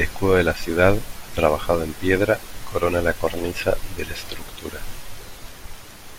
escudo de la ciudad, trabajado en piedra, corona la cornisa de la estructura.